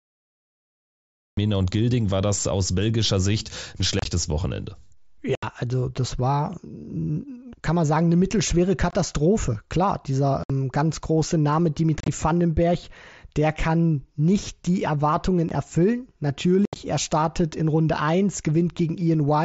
Vatimena und Gilding, war das aus belgischer Sicht ein schlechtes Wochenende. Ja, also das war, kann man sagen, eine mittelschwere Katastrophe. Klar, dieser ähm, ganz große Name Dimitri Vandenberg, der kann nicht die Erwartungen erfüllen. Natürlich, er startet in Runde 1, gewinnt gegen Ian